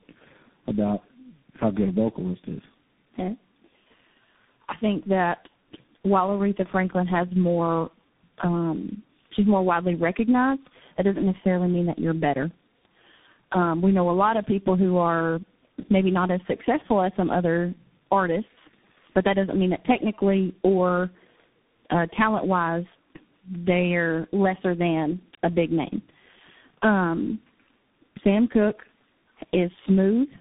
about how good a vocalist is. I think that while Aretha Franklin has more, um, she's more widely recognized, that doesn't necessarily mean that you're better. Um, we know a lot of people who are maybe not as successful as some other artists but that doesn't mean that technically or uh, talent wise, they're lesser than a big name. Um, Sam Cooke is smooth,